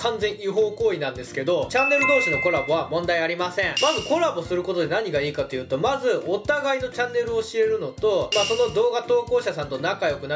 完全違法行為なんですけど、チャンネル同士のコラボは問題ありません。まずコラボすることで何がいいかというと、まずお互いのチャンネルを教えるのと、まあ、その動画投稿者さんと仲良くな